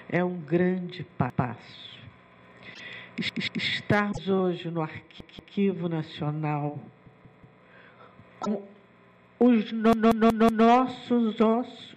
É um grande passo. Estarmos hoje no Arquivo Nacional com os nossos ossos